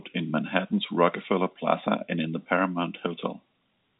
in Manhattan's Rockefeller Plaza and in the Paramount Hotel.